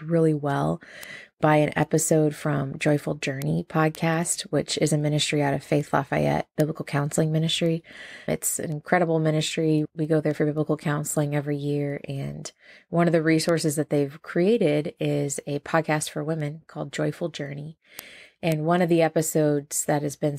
really well by an episode from Joyful Journey podcast, which is a ministry out of Faith Lafayette Biblical Counseling Ministry. It's an incredible ministry. We go there for biblical counseling every year. And one of the resources that they've created is a podcast for women called Joyful Journey. And one of the episodes that has been